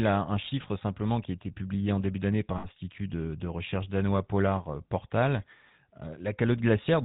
là un chiffre simplement qui a été publié en début d'année par l'Institut de, recherche danois Polar euh, Portal, la calotte glaciaire,